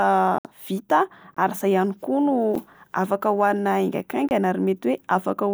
vita ary izay ihany koa no afaka hoanina haingakaingana. Ary mety hoe afaka